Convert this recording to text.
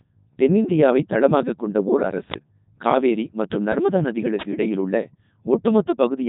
தென்னிந்தியாவைத் தளமாகக் கொண்ட ஓர் அரசு, காவேரி மற்றும் நர்மதா நதிகளுக்கு இடையிலுள்ள ஒட்டுமொத்தப்